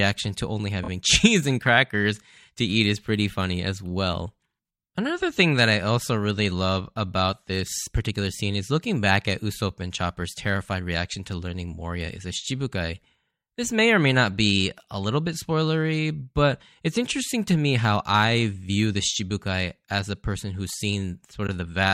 reaction to only having cheese and crackers to eat is pretty funny as well Another thing that I also really love about this particular scene is looking back at Usopp and Chopper's terrified reaction to learning Moria is a Shichibukai. This may or may not be a little bit spoilery, but it's interesting to me how I view the Shichibukai as a person who's seen sort of the